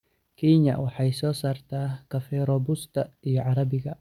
Kenya waxay soo saartaa kafee Robusta iyo Carabiga.